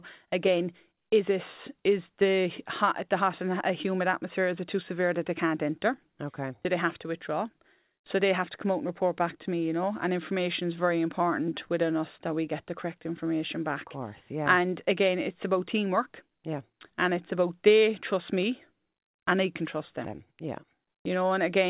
again, is it is the hot the hot and humid atmosphere is it too severe that they can't enter? Okay. Do they have to withdraw? So they have to come out and report back to me, you know. And information is very important within us that we get the correct information back. Of course, yeah. And again, it's about teamwork. Yeah. And it's about they trust me and I can trust them. them. Yeah. You know, and again,